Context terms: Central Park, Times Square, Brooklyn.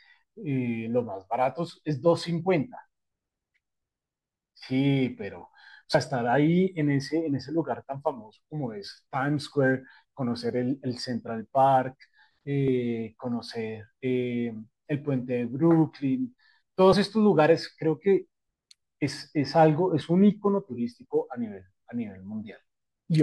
Eh, los más baratos es dos cincuenta Sí, pero, o sea, estar ahí en ese, en ese lugar tan famoso como es Times Square, conocer el, el Central Park, eh, conocer eh, el puente de Brooklyn, todos estos lugares creo que es, es algo, es un icono turístico a nivel, a nivel mundial. Y